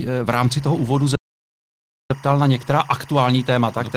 eh, v rámci toho úvodu zeptal na některá aktuální témata, která možná s